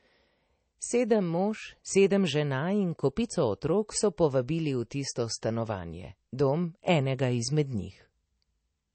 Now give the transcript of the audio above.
Sedem mož, sedem žena in kopico otrok so povabili v tisto stanovanje, dom enega izmed njih.